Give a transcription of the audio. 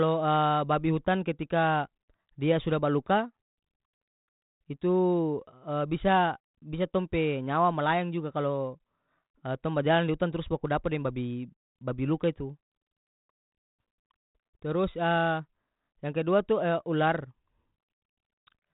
babi hutan ketika dia sudah ba luka itu bisa- bisa tong pe nyawa malayang juga kalo tong bajalang di utang trus bakudapa deng babi- babi luka itu turus yang kedua tu ular